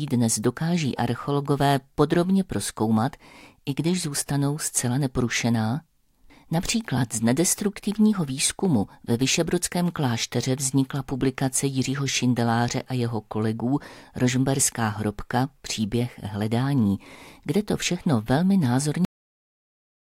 dnes dokáží archeologové podrobně proskoumat, i když zůstanou zcela neporušená? Například z nedestruktivního výzkumu ve Vyšebrodském klášteře vznikla publikace Jiřího Šindeláře a jeho kolegů Rožmberská hrobka Příběh hledání, kde to všechno velmi názorně